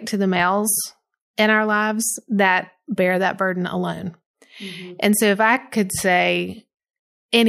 to the males in our lives that bear that burden alone. Mm-hmm. And so if I could say,